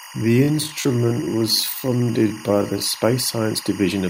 The instrument was funded by the Space Science Division of